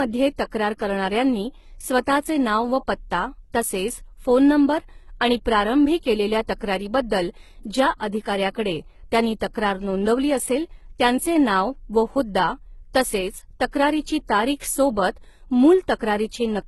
तक्रार करणार्यांनी स्वताचे नाव व पत्ता तसेच फोन नंबर आणि प्रारंभी केलेल्या तक्रारी बद्दल ज्या अधिकाऱ्याकडे त्यांनी तक्रार नोंदवली असेल त्यांचे नाव व हुद्दा तसेच तक्रारीची तारीख सोबत मूळ तक्रारीची नक्कल